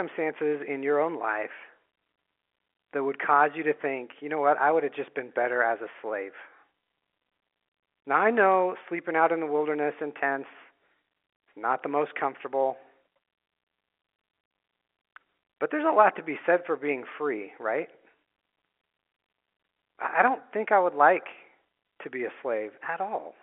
circumstances in your own life that would cause you to think, you know what, I would have just been better as a slave? Now, I know sleeping out in the wilderness in tents is not the most comfortable. But there's a lot to be said for being free, right? I don't think I would like to be a slave at all.